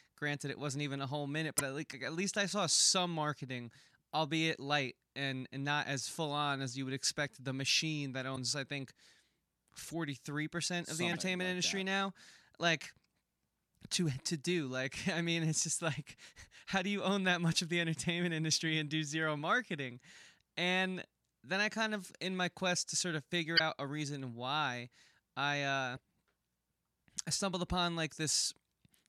Granted, it wasn't even a whole minute, but at least, at least I saw some marketing, albeit light and, and not as full on as you would expect the machine that owns I think 43 percent of Something the entertainment like industry that. now. Like to to do like i mean it's just like how do you own that much of the entertainment industry and do zero marketing and then I kind of, in my quest to sort of figure out a reason why, I uh, I stumbled upon like this